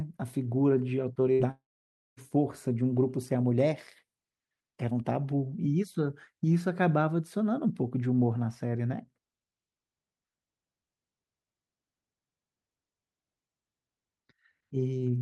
A figura de autoridade, força de um grupo ser a mulher era um tabu. E isso, e isso acabava adicionando um pouco de humor na série, né? E,